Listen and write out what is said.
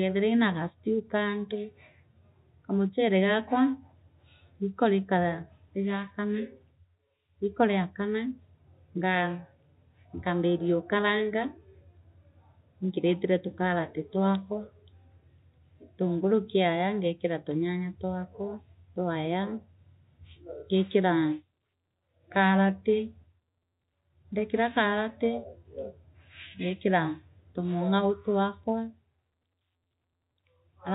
eothire iinaa gastew kando kamuchere gaakwa rikoo kikaa ngakama niko riakana nga ngambithiokaraanga ingitire tukarati twakwa gitunguru kiaya ngeekira tunyanya twakwa tuaya ngeekire mh karati ndeekira karati ngeekira